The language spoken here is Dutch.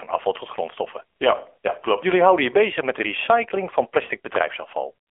van afval tot grondstoffen. Ja, ja, klopt. Jullie houden je bezig met de recycling van plastic bedrijfsafval.